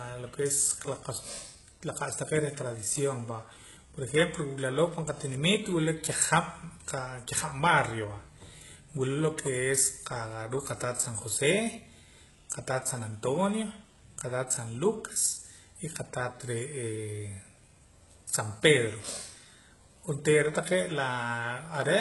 lo ke es laa qa'sa taqee' reh tradición va por ejemplo laloo' pan qatinimiit wila kajab' qa kajab' barrio va wila lo ke es ruu' qataat san jose' qataat san antonio qataat san lucas y qataat re'ee san pedro onteera la taqee' are'